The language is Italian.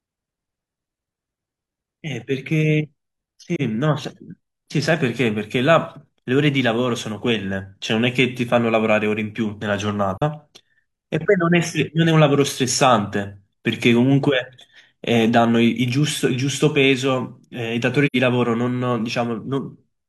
Eh, perché sì, no, sa- sì, sai perché? Perché là le ore di lavoro sono quelle, cioè non è che ti fanno lavorare ore in più nella giornata e poi non è, stre- non è un lavoro stressante, perché comunque eh, danno il, il giusto, il giusto peso, eh, i datori di lavoro non, diciamo, non-